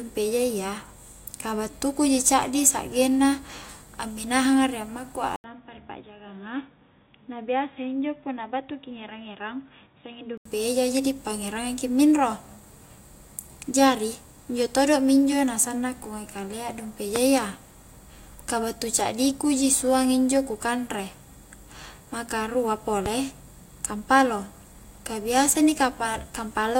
dumpi ejayya ka battu ku ji caddi saggenna amminahang a ri ammaku a' lampa ri pa'jagang a na biasa injo punna battuki ngerang-ngerang sangging dumpi eja ri paerangngang ki minro jari injo todo mi sanna ku angngaia dumpi ejayya ka battu caddi ku ji suang injo ku kanre, makarua polekampalo, ka biasa inni kampa-kapaloa